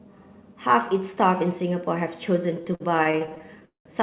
half its staff in Singapore have chosen to buy